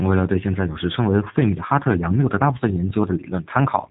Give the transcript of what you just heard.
为了对现在有时称为费米哈特佯谬的大部分研究的理论参考。